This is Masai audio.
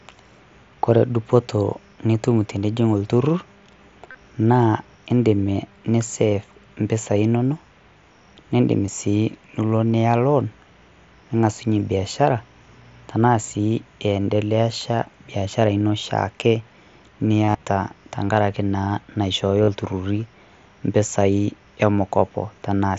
Kore dupoto nitum tenijing olturrur, naa indim nisave impesai inono, nindim sii nilo niya loan ning'asunye biashara, tenaa sii iendelesha biashara ino oshiake niata tengarake naa naishooyo ilturruri impesai emkopo tena